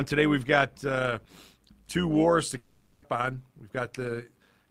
today we've got uh, two wars to up on. We've got the